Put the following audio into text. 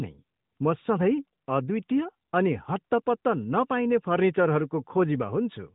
नैँ! म सधैँ अद्वितीय अनि हत्तपत्त नपाइने फर्निचरहरूको खोजीमा हुन्छु।